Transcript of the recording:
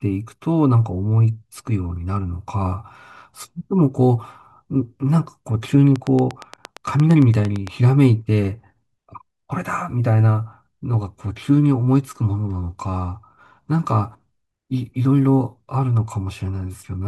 ていくとなんか思いつくようになるのか、それともこう、んなんかこう急にこう、雷みたいにひらめいて、これだみたいなのが、こう、急に思いつくものなのか、なんか、い、いろいろあるのかもしれないですけど、